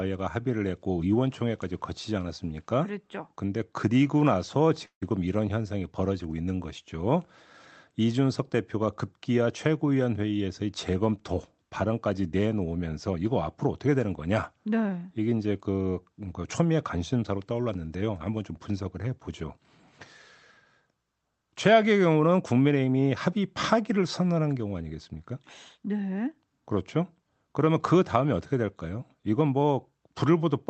여야가 합의를 했고 의원총회까지 거치지 않았습니까? 그렇죠 근데 그리고 나서 지금 이런 현상이 벌어지고 있는 것이죠. 이준석 대표가 급기야 최고위원 회의에서의 재검토 발언까지 내놓으면서 이거 앞으로 어떻게 되는 거냐? 네. 이게 이제 그, 그 초미의 관심사로 떠올랐는데요. 한번 좀 분석을 해 보죠. 최악의 경우는 국민의힘이 합의 파기를 선언한 경우 아니겠습니까? 네. 그렇죠. 그러면 그 다음에 어떻게 될까요? 이건 뭐 불을 보도